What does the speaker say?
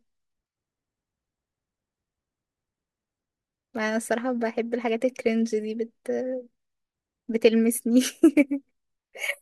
ما انا الصراحه بحب الحاجات الكرنج دي بت... بتلمسني